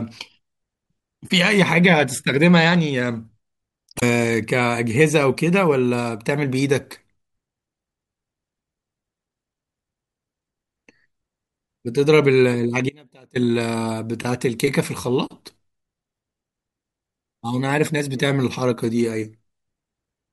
في اي حاجة هتستخدمها يعني آه، كأجهزة او كده ولا بتعمل بايدك بتضرب ال- العجينة ال بتاعت الكيكة في الخلاط أو أنا عارف ناس بتعمل الحركة دي أيوة